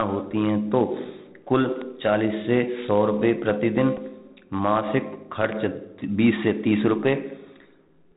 होती हैं। तो कुल चालीस से सौ रुपये प्रतिदिन मासिक खर्च बीस से तीस रुपये।